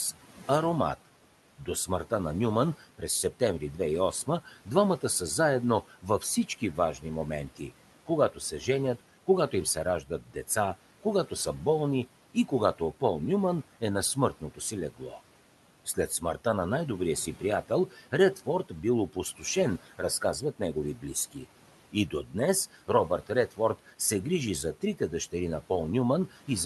– аромат – до смъртта на Нюман през септември 2008 двамата са заедно във всички важни моменти – когато се женят, когато им се раждат деца, когато са болни и когато Пол Нюман е на смъртното си легло. След смъртта на най-добрия си приятел, Редфорд бил опустошен, разказват негови близки. И до днес Робърт Редфорд се грижи за трите дъщери на Пол Нюман и за